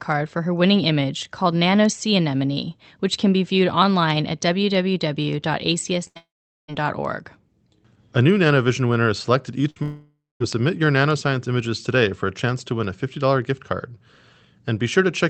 card for her winning image called Nano Sea Anemone, which can be viewed online at www.acsnanotation.org. A new NanoVision winner is selected each submit your nanoscience images today for a chance to win a $50 gift card. And be sure to check